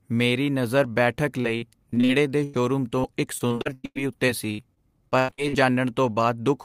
ਮੇਰੀ ਨਜ਼ਰ ਬੈਠਕ ਲਈ ਨੇੜੇ ਦੇ ਸ਼ੋਅਰੂਮ ਤੋਂ ਇੱਕ ਸੁੰਦਰ ਟੀ.ਵੀ. ਉੱਤੇ ਸੀ ਪਰ ਇਹ ਜਾਣਨ ਤੋਂ ਬਾਅਦ ਦੁਖ